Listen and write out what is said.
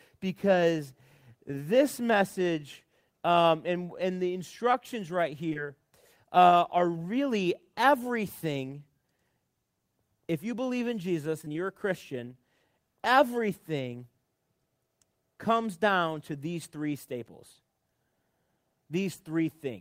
because this message um, and, and the instructions right here uh, are really everything. If you believe in Jesus and you're a Christian, everything comes down to these three staples, these three things.